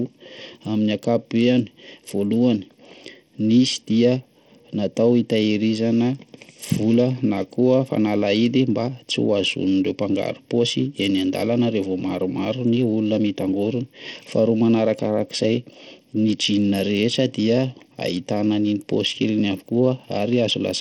roa, amin'ny ankapobeny voalohany misy dia natao hitehirizana vola na koa fanalahidy mba tsy azon'ireo mpangaro pôsy revo maromaro ny olona mitangorona, faharoa marakarak'izay ny jeans rehetra dia ahitana an'iny pôsy kely iny avokoa ary azo